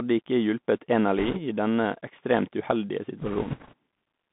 hadde ikke hjulpet Enerly i denne ekstremt uheldige situasjonen.